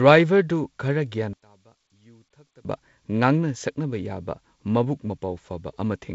ꯗ꯭ꯔꯥꯏꯚꯔꯗꯨ ꯈꯔ ꯒ꯭ꯌꯥꯟ ꯇꯥꯕ ꯌꯨ ꯊꯛꯇꯕ ꯉꯥꯡꯅ ꯁꯛꯅꯕ ꯌꯥꯕ ꯃꯕꯨꯛ ꯃꯄꯥꯎ ꯐꯕ ꯑꯃ